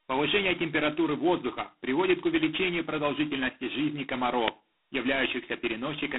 Повышение температуры воздуха приводит к увеличению продолжительности жизни комаров, являющихся переносчиками